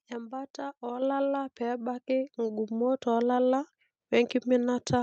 embata olala pebaki ngumot olala wenkiminata